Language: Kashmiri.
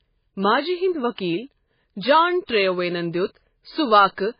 ماجہِ ہٕنٛدۍ ؤکیٖل جان ٹریوینَن دِیُت سُہ واقعہٕ